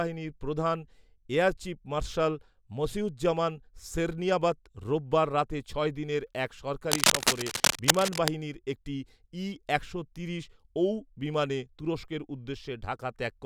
বাহিনী প্রধান air chief marshal Masihuzzaman Serniabat রোববার রাতে ছয় দিনের এক সরকারি সফরে বিমান বাহিনীর একটি ঈ একশো তিরিশ বিমানে তুরস্কের উদ্দেশে ঢাকা ত্যাগ